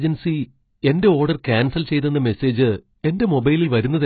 Agency എന്റെ order cancel ചെയ്തെന്ന message എന്റെ മൊബൈലിൽ വരുന്നതെന്താ?